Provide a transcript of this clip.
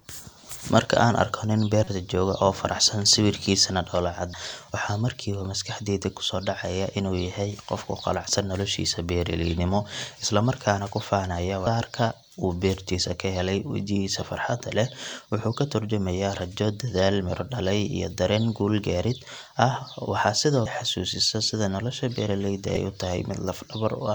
Marka aan arko nin beerta jooga oo faraxsan sawirkiisana dhoolla waxa markiiba maskaxdayda ku soo dhacaya inuu yahay qof ku qanacsan noloshiisa beeraleynimo isla markaana ku faanaya saarka uu beertiisa ka helay wejigiisa farxadda leh wuxuu ka turjumayaa rajo, dadaal miro dhalay iyo dareen guul gaarid ah waxay sidoo xasuusisaa sida nolosha beeraleyda ay u tahay mid lafdhabar u